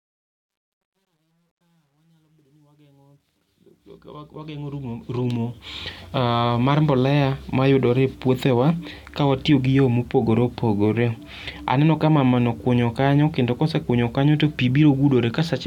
Koro en gi ma ber ahinya ka wagengo wagengo romo mar mbolea ma yudore e puothe wa ka watiyo gi yore ma opogore opogore. Aneno ka mama no okunyo kanyo ka osekunyo kanyo to pi biro gudore to sa